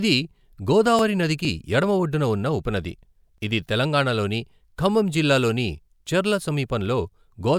ఇది గోదావరి నదికి ఎడమఒడ్డున ఉన్న ఉపనది, ఇది తెలంగాణలోని ఖమ్మం జిల్లాలోని చెర్ల సమీపంలో